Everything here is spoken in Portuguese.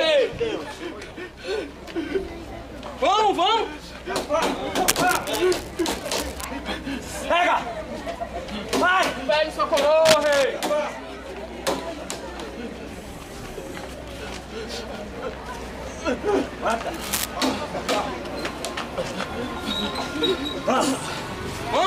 rei. Vamos, vamos. Pega. Vai. Pede sua coroa, rei. Vamos.